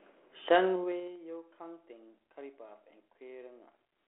Shan Rui Yao Cai Tang Curry Puff and Kuih Rengas